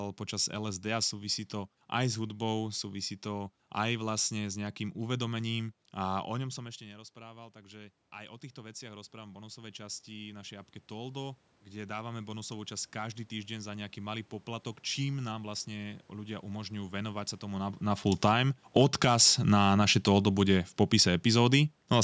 počas LSD a súvisí to aj s hudbou, súvisí to aj vlastne s nejakým uvedomením a o ňom som ešte nerozprával, takže aj o týchto veciach rozprávam v bonusovej časti našej apke Toldo kde dávame bonusovú časť každý týždeň za nejaký malý poplatok, čím nám vlastne ľudia umožňujú venovať sa tomu na, na full time. Odkaz na naše Toldo bude v popise epizódy. No a